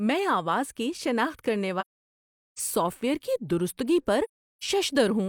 میں آواز کی شناخت کرنے سافٹ ویئر کی درستگی پر ششدر ہوں۔